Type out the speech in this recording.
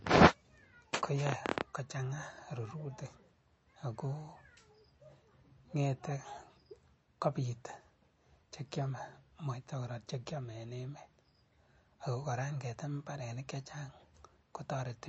koyoe kochang'a rurutik akoo ng'ete kopit chekyome moite koror chekiome en emet, ako kora ngetem mbarenik chechang kotoreti